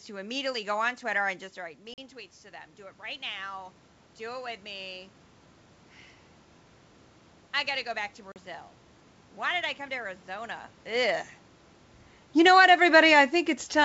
to immediately go on Twitter and just write mean tweets to them. Do it right now. Do it with me. I got to go back to Brazil. Why did I come to Arizona? Ugh. You know what, everybody? I think it's